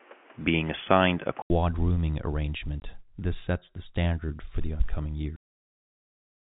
Being assigned a quad rooming arrangement, this sets the standard for the upcoming years.